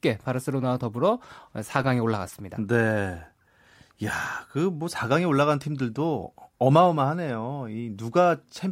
바르셀로나와 더불어 4강에 올라갔습니다. 네. 야, 그뭐 4강에 올라간 팀들도 어마어마하네요. 이 누가